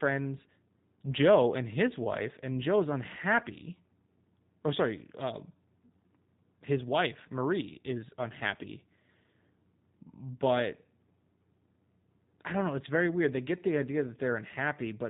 befriends Joe and his wife, and Joe's unhappy. Oh, sorry, uh, his wife Marie is unhappy, but I don't know. It's very weird. They get the idea that they're unhappy, but